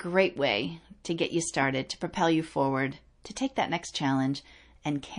great way to get you started, to propel you forward, to take that next challenge, and